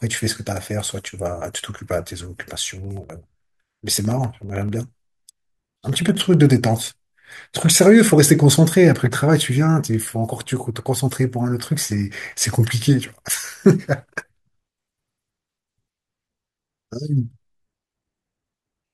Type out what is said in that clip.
tu fais ce que t'as à faire, soit tu vas tu t'occupes à tes occupations. euh, Mais c'est marrant, tu vois, j'aime bien. Un petit peu de truc de détente. Truc sérieux, faut rester concentré. Après le travail, tu viens, il faut encore tu- te concentrer pour un autre truc, c'est c'est compliqué, tu vois.